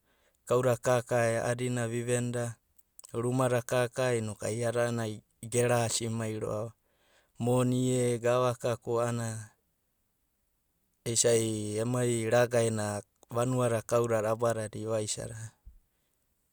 kauda kaka e a'adina vivenda rumada kaka inokai ia'da a'anai gerasimai ro'ava. Moni e gavaka ko a'ana isa'i emai ragae na vanuada kaudada abadadai iva isada ro'a.